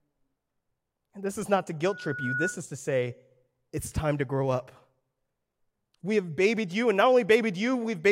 And this is not to guilt trip you, this is to say, it's time to grow up. We have babied you, and not only babied you, we've